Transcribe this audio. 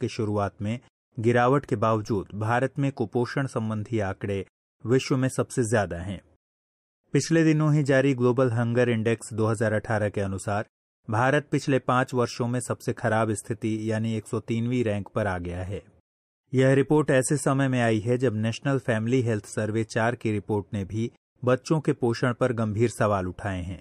की शुरुआत में गिरावट के बावजूद भारत में कुपोषण संबंधी आंकड़े विश्व में सबसे ज्यादा हैं पिछले दिनों ही जारी ग्लोबल हंगर इंडेक्स 2018 के अनुसार भारत पिछले पाँच वर्षों में सबसे खराब स्थिति यानी 103वीं रैंक पर आ गया है यह रिपोर्ट ऐसे समय में आई है जब नेशनल फैमिली हेल्थ सर्वे चार की रिपोर्ट ने भी बच्चों के पोषण पर गंभीर सवाल उठाए हैं